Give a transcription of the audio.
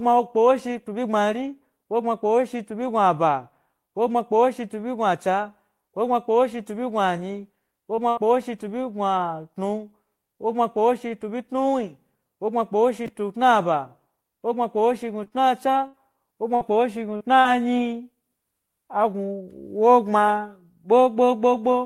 kpe wo shi tubyi gbmari, wogbma kpe woshitubyi gnuaba, wogbma kpe woshi tubyi gnu acha, wogbma kpe woshi tubyignu anyi, wogbma kpe woshi tubyi gnuatnu, wogbma kpe woshi tubyi tnuwni, wogbma kpe woshi tu tnaba, wogbma kpe woshi gnu gnu tna cha, wogbma kpe woshi gnu tnanyi, agnu wogbma gbo gbo gbo gbo